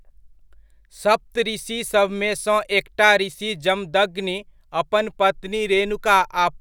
सप्तऋषिसभमे सँ एकटा ऋषि जमदग्नि अपन पत्नी रेणुका आ